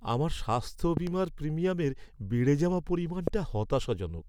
আমার স্বাস্থ্য বীমার প্রিমিয়ামের বেড়ে যাওয়া পরিমাণটা হতাশাজনক।